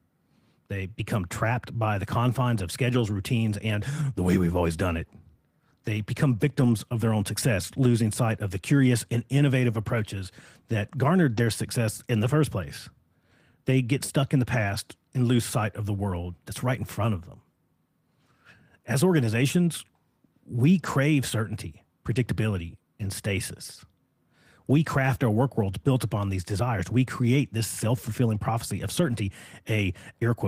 They become trapped by the confines of schedules, routines, and the way we've always done it they become victims of their own success, losing sight of the curious and innovative approaches that garnered their success in the first place. They get stuck in the past and lose sight of the world that's right in front of them. As organizations, we crave certainty, predictability, and stasis. We craft our work worlds built upon these desires. We create this self fulfilling prophecy of certainty, a air